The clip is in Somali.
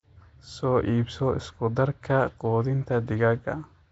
Soo iibso isku-darka quudinta digaagga.